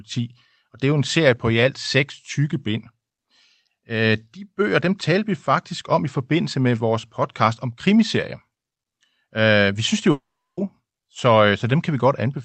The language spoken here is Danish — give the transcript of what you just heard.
Politi. Og det er jo en serie på i alt seks tykke bind. Øh, de bøger, dem talte vi faktisk om i forbindelse med vores podcast om krimiserier. Øh, vi synes, de gode, så, øh, så dem kan vi godt anbefale.